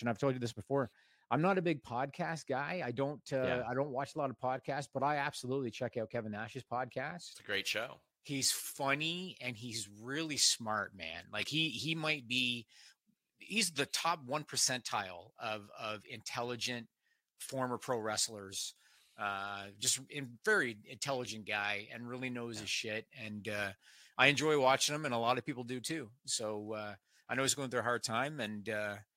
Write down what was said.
and I've told you this before, I'm not a big podcast guy. I don't uh, yeah. I don't watch a lot of podcasts, but I absolutely check out Kevin Nash's podcast. It's a great show. He's funny and he's really smart, man. Like he he might be he's the top one percentile of of intelligent former pro wrestlers. Uh, just a very intelligent guy and really knows yeah. his shit. And uh, I enjoy watching him, and a lot of people do too. So uh, I know he's going through a hard time, and uh,